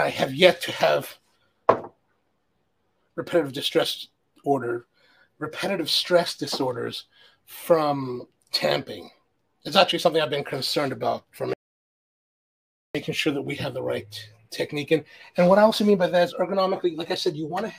I have yet to have repetitive distress order, repetitive stress disorders from tamping. It's actually something I've been concerned about for many making sure that we have the right technique. And and what I also mean by that is ergonomically, like I said, you want to